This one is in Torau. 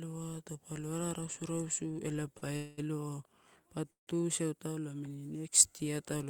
aloa taupe lo ara arausu ela pa elo amini next year taulo